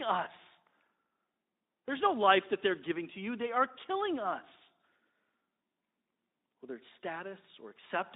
us. There's no life that they're giving to you, they are killing us. Whether it's status or acceptance